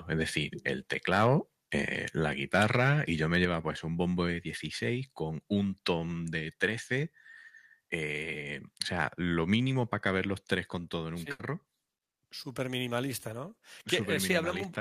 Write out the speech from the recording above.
es decir, el teclado, eh, la guitarra, y yo me llevaba pues un bombo de 16 con un tom de 13, eh, o sea, lo mínimo para caber los tres con todo en un carro Súper minimalista, ¿no? Eh, sí, hablamos,